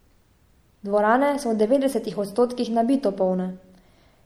Dvorane so v devetdesetih odstotkih nabito polne.